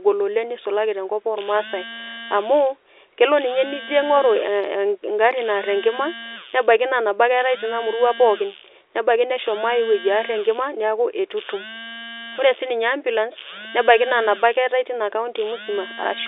egol oleng nisulaki tenkop ormaasae ,amu kelo ninye nijo aingoru engari naar enkima nebaiki naa nabo ake eetae tina murua pookin, nebaiki neshomo ae wueji aar enkima , niaku itu itum. Ore sininye ambulance nebaiki naa nabo ake eeta etina county musima ashu